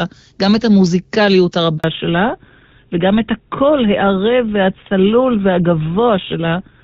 גם את המוזיקליות הרבה שלה, וגם את הקול הערב והצלול והגבוה שלה.